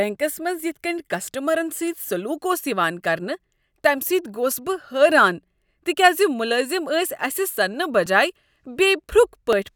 banks منٛز یتھ کنۍ کسٹمرن سۭتۍ سلوک اوس یوان کرنہٕ تمہ سۭتۍ گوس بہٕ حیران تکیازِملٲزم ٲسۍ اسہ سننہ بجاے بے پھرُک پٲٹھی